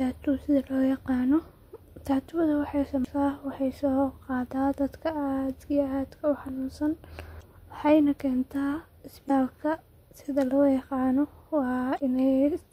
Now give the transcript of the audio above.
matatu sitha lo yaqano, matatudha wexee sameysa wexee so qada dadka aadka iyo aadka u xanun san, wexeyna kentaa isbitalka sitha lo yaqano waa in